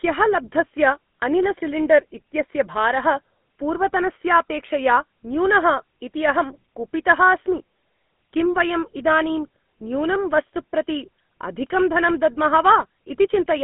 ह्यः लब्धस्य अनिलसिलिण्डर् इत्यस्य भारः पूर्वतनस्यापेक्षया न्यूनः इति अहं कुपितः अस्मि। किं वयं इदानीं न्यूनं वस्तु प्रति अधिकं धनं दद्मः वा इति चिन्तयामि।